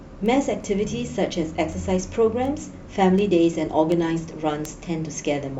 mass activities such as exercise programmes family days and organised runs tend to scare them